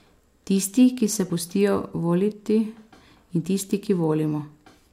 Tisti, ki se pustijo voliti, in tisti, ki volimo.